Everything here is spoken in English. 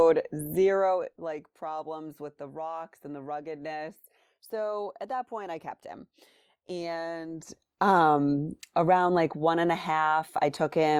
zero like problems with the rocks and the ruggedness. So at that point, I kept him. And um, around like one and a half, I took him